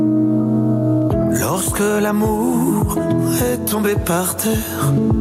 Lorsque l'amour est tombé par terre,